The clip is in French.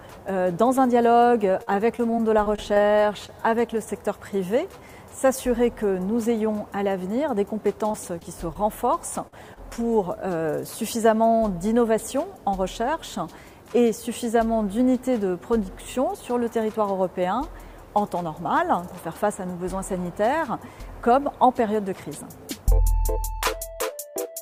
dans un dialogue avec le monde de la recherche, avec le secteur privé, s'assurer que nous ayons à l'avenir des compétences qui se renforcent pour suffisamment d'innovation en recherche et suffisamment d'unités de production sur le territoire européen en temps normal hein, pour faire face à nos besoins sanitaires comme en période de crise.